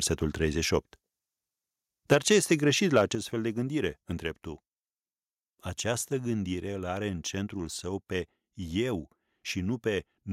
versetul 38. Dar ce este greșit la acest fel de gândire, întreb tu? Această gândire îl are în centrul său pe eu și nu pe